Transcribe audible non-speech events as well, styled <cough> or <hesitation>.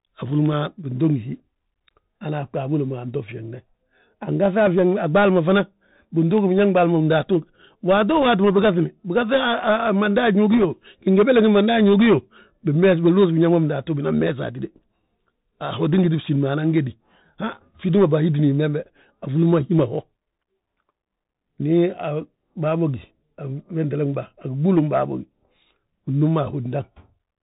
Afúli ma binto ngi hí, hana a bgaabilo ma anto fyeŋde. Angaŧa a ɓaali ma fana, bintuugi biñaŋ ɓaali ma bindúbatu, waato waati ma bigaŧini, bigaŧi gimanda añuugi yo, gingebele gimanda añuugi yoo, bimmees, binluus biñaŋ bindúbatu binan mmeese hatide. Ahotigiti bsín ma nan gédi, haŋ ffiti ma bahitini bembe, afúli ma hi ma ho ndi <hesitation> bâ bógi, a wentele bâa a giɓúulin bâa bogi, binnúm ma a hód daŋ.